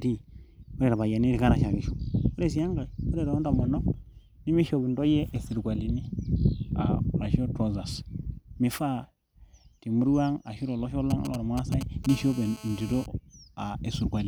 ore irpayiani irkarash ake eishop ore sii enkae ore toontomonok nimishop intoyie isirkualini aa ashuu trousers meifaa temurua ang ashuu tolosho lang loormaasae nishop entito aa esurkuali